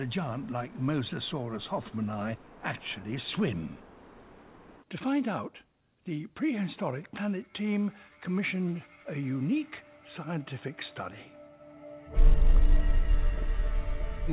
a giant like Mosasaurus hoffmannii actually swim? To find out, the prehistoric planet team commissioned a unique scientific study